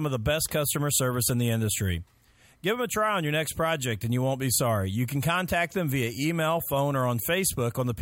of the best customer service in the industry give them a try on your next project and you won't be sorry you can contact them via email phone or on facebook on the